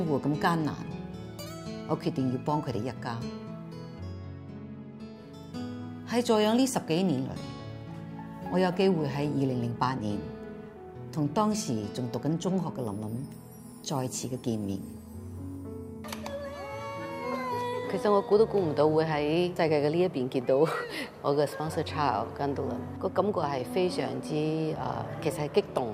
活咁艰难，我决定要帮佢哋一家。喺助养呢十几年嚟，我有机会喺二零零八年同当时仲读紧中学嘅林林再次嘅见面。其實我估都估唔到會喺世界嘅呢一邊見到 我嘅 sponsor child g e n d l n 個感覺係非常之啊，其實係激動。